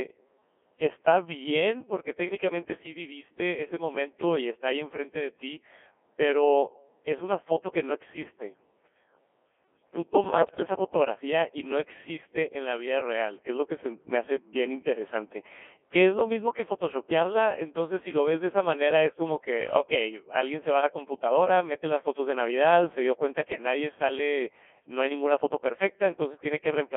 está bien porque técnicamente sí viviste ese momento y está ahí enfrente de ti, pero es una foto que no existe. Tú tomaste esa fotografía y no existe en la vida real, que es lo que me hace bien interesante que es lo mismo que photoshopearla, entonces si lo ves de esa manera es como que, ok, alguien se va a la computadora, mete las fotos de Navidad, se dio cuenta que nadie sale, no hay ninguna foto perfecta, entonces tiene que reemplazar